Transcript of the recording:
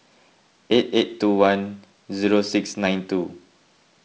eight eight two one zero six nine two